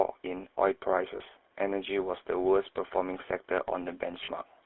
in oil prices energy was the worst performing sector on the benchmark